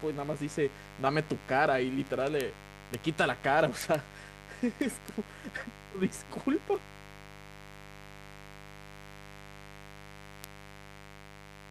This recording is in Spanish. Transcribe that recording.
y nada más dice, dame tu cara y literal le, le quita la cara, o sea, es como, disculpa.